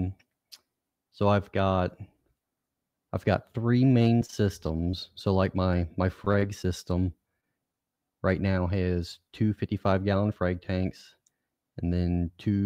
so I've got I've got three main systems. So like my my frag system right now has two 55 gallon frag tanks and then two